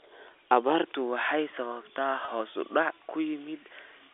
Abaartu waxay sababtay hoos u dhac ku yimid